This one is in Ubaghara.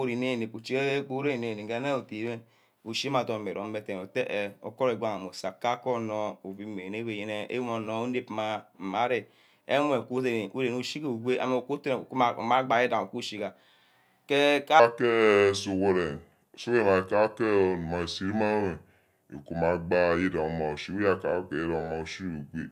uchina adorn ugu rome înep-înep agbara ngwang ame uchake kake onor. mme onor unep ma mme ari. ame kumu go uku umad bah owidanyí okuchiga ke ka-ke sughurene îmack ka-ke onor isse mma ame. uku umad uku mag bah ka-ke-erome usay na ke